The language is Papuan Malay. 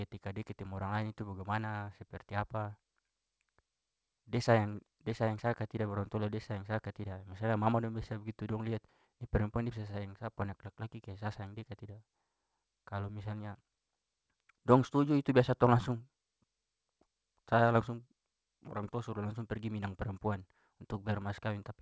ketika da ketemu orang lain itu bagaimana seperti apa. Da sayang sa ka tidak baru orang tua lihat da sayang sa ka tidak. Maksudnya mama dong biasa begitu dong liat ini perempuan dia bisa sayang sa pu anak laki-laki kayak sa sayang dia ka tidak. Kalau misalnya dong setuju itu biasa tong langsung saya langsung orang tua suruh langsung pergi minang perempuan untuk bayar mas kawin, tapi